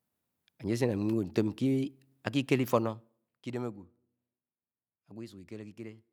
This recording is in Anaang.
ãyesin ami ñw̃oho ñtom ke akikilẽ ifono ke ĩdem agwo, ãgwo isuk ikile ãkikelẽ